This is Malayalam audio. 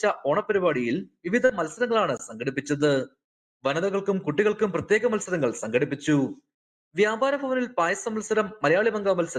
ഓണപരിപാടിയിൽ വിവിധ മത്സരങ്ങളാണ് സംഘടിപ്പിച്ചത് വനിതകൾക്കും കുട്ടികൾക്കും പ്രത്യേക മത്സരങ്ങൾ സംഘടിപ്പിച്ചു വ്യാപാര ഭവനിൽ പായസ മത്സരം മലയാളി പങ്ക മത്സരം